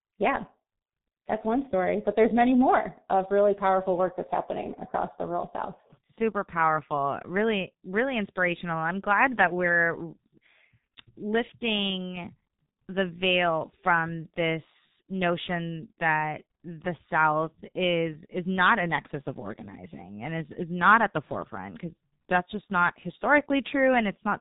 yeah, that's one story, but there's many more of really powerful work that's happening across the rural South. Super powerful, really, really inspirational. I'm glad that we're lifting the veil from this notion that the south is is not a nexus of organizing and is is not at the forefront because that's just not historically true and it's not